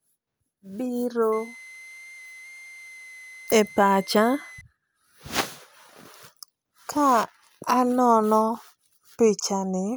biro e pacha ka anono pichani